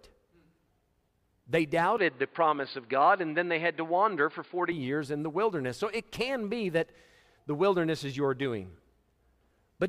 They doubted the promise of God, and then they had to wander for 40 years in the wilderness. So it can be that the wilderness is your doing. But